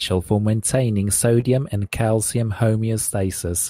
for maintaining sodium and calcium homeostasis.